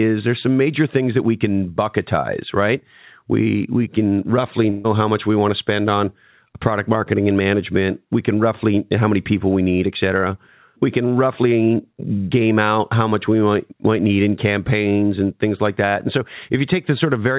is there's some major things that we can bucketize, right? We we can roughly know how much we want to spend on product marketing and management. We can roughly how many people we need, et cetera. We can roughly game out how much we might, might need in campaigns and things like that. And so if you take the sort of very